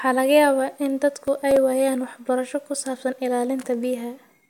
Waxaa laga yaabaa in dadku ay waayaan waxbarasho ku saabsan ilaalinta biyaha.